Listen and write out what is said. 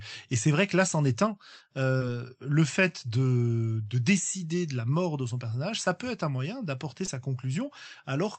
Et c'est vrai que là, c'en est un. Euh, le fait de, de décider de la mort de son personnage, ça peut être un moyen d'apporter sa conclusion, alors